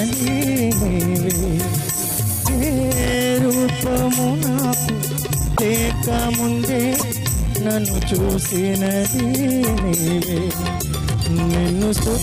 నీవే ఏ రూపము నాకు లేక ముందే నన్ను చూసినది నిన్ను